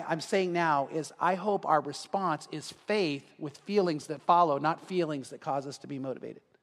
am saying now is I hope our response is faith with feelings that follow, not feelings that cause us to be motivated.